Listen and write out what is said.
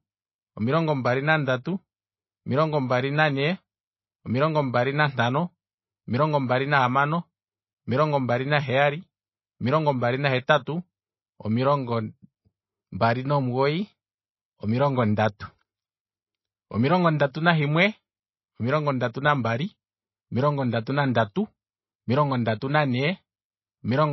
omilongo mbali nandatu, omilongo mbali niine, omilongo mbali nantano, omilongo mbali nahamano, omilongo mbali naheyali, omilongo mbali nahetatu, omilongo mbali nomugoyi, omilongo ndatu, omilongo ndatu nahimwe, omilongo ndatu nambali, omilongo ndatu nandatu, omilongo ndatu niine, omilongo